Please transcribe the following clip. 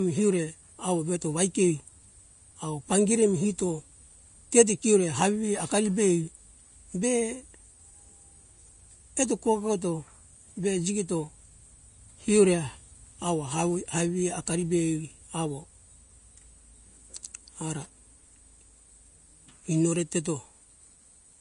hiure awo veto waiki awo pangiremi hito teti kiure havivi akari be be eto kogoto be jigito eureka awo hawai haivia akari be awo ara inore teto